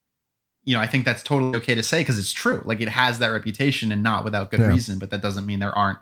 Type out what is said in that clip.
you know I think that's totally okay to say because it's true. Like it has that reputation and not without good yeah. reason, but that doesn't mean there aren't